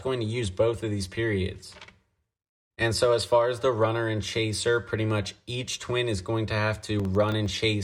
going to use both of these periods. And so, as far as the runner and chaser, pretty much each twin is going to have to run and chase